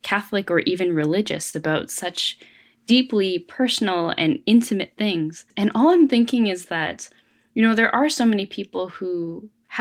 Catholic or even religious about such deeply personal and intimate things. And all I'm thinking is that you know, there are so many people who have